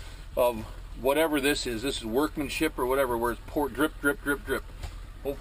of whatever this is. This is workmanship or whatever, where it's port drip, drip, drip, drip. Hopefully